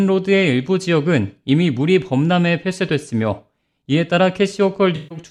듀운로드의 일부 지역은 이미 물이 범람에 폐쇄됐으며 이에 따라 캐시오컬